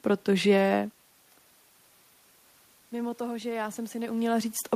protože mimo toho, že já jsem si neuměla říct o